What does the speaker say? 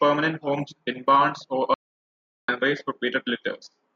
permanent homes in barns or and raise repeated litters.